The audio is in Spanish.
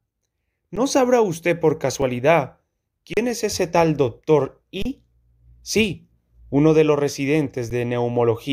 ¿No sabrá usted por casualidad quién es ese tal doctor I? Sí, uno de los residentes de neumología